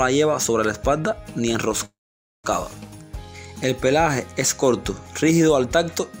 la lleva sobre la espalda ni enroscada. El pelaje es corto, rígido al tacto